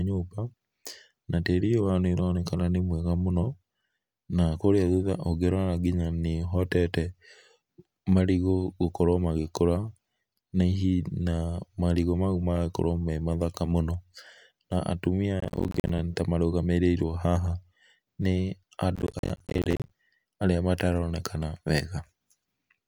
nyũmba, na tĩri ũyũ nĩ ũraonekana nĩ mwega mũno, na kũrĩa thũtha ũngĩrora ngĩnya nĩũhotete marĩgũ gũkorwo magĩkũra, na marĩgũ maũ magakorwo me ma thaka mũno, na atumĩa aya ũngĩona nĩ ta marũgamĩrĩirwo haha nĩ andũ aya erĩ arĩa mataraonekana wega.